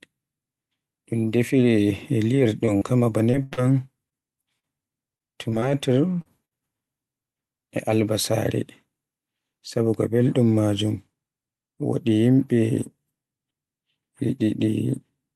un defirde e liyorɗum kamaa ba nebban, tumatur, e albasare, saboga belɗum maajun waɗi yimɓe yiɗi ndi